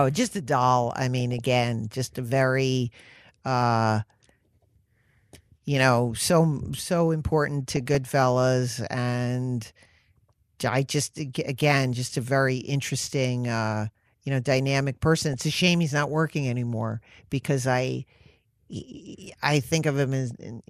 just a doll. I mean, again, just a very, uh, you know, so so important to Goodfellas, and I just again just a very interesting, uh, you know, dynamic person. It's a shame he's not working anymore because I I think of him as